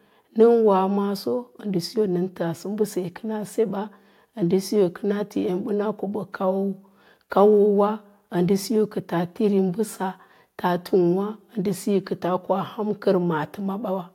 ən wa maaso ndə siyo nən taasə imbəse wa kənaa senba kona ti embəna ko bə kau kauwowa, ə ndə siyo kəta yiri mbəsa nkaa tung'wá ndə siyo kə koa ham maatəmabawa,